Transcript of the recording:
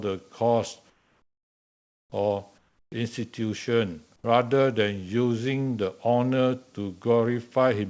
the cause or institution rather than using the honour to glorify